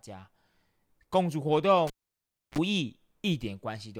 家，共主活动艺一点关系都